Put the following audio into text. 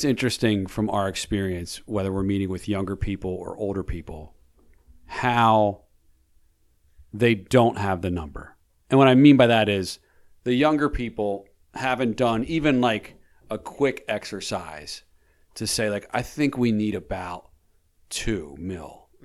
interesting from our experience whether we're meeting with younger people or older people how they don't have the number. And what I mean by that is the younger people haven't done even like a quick exercise to say like I think we need about 2 mil.